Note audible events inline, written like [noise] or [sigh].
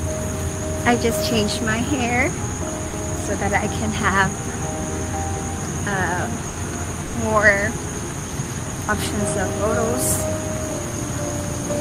[laughs] I just changed my hair so that I can have uh, more options of photos